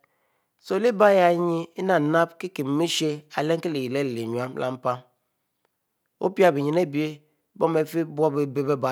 l'yuo mpan, opie bienyin bon bieh fiponn abieh bebrikure